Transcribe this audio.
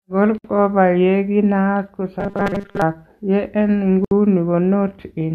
Akor kobaa yee kinaat ko Safari Club , ye en inguni ko Notte inn